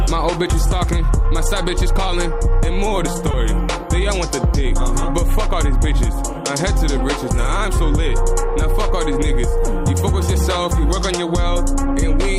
My old bitch is stalking. My side bitch is calling. And more the story. I want the dick. But fuck all these bitches. I head to the riches. Now I'm so lit. Now fuck all these niggas. You focus yourself, you work on your wealth. And we